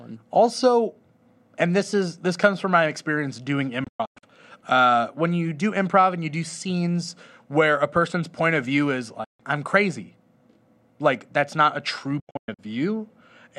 one. Also, and this is this comes from my experience doing improv. Uh, when you do improv and you do scenes where a person's point of view is like, "I'm crazy," like that's not a true point of view.